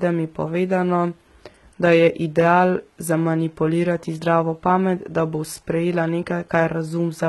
povedano, da je ideal zmanipulirati zdravo pamet, da bo sprejela nekaj, kar razum